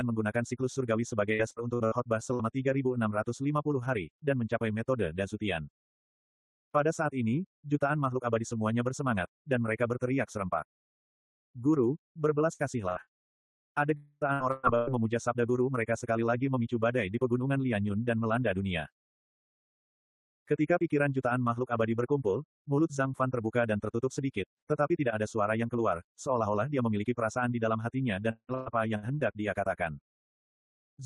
akan menggunakan siklus surgawi sebagai dasar untuk berkhotbah selama 3650 hari, dan mencapai metode sutian. Pada saat ini, jutaan makhluk abadi semuanya bersemangat, dan mereka berteriak serempak. Guru, berbelas kasihlah. Adegan jutaan orang abadi memuja sabda guru mereka sekali lagi memicu badai di pegunungan Lianyun dan melanda dunia. Ketika pikiran jutaan makhluk abadi berkumpul, mulut Zhang Fan terbuka dan tertutup sedikit, tetapi tidak ada suara yang keluar, seolah-olah dia memiliki perasaan di dalam hatinya dan menyela apa yang hendak dia katakan.